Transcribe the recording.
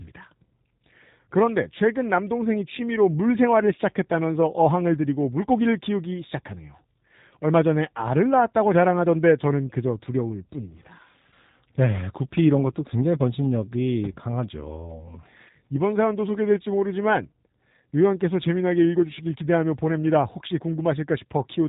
뿐입니다. 그런데 최근 남동생이 취미로 물 생활을 시작했다면서 어항을 들이고 물고기를 키우기 시작하네요. 얼마 전에 알을 낳았다고 자랑하던데 저는 그저 두려울 뿐입니다. 네, 구피 이런 것도 굉장히 번신력이 강하죠. 이번 사연도 소개될지 모르지만 유형께서 재미나게 읽어주시길 기대하며 보냅니다. 혹시 궁금하실까 싶어 키우던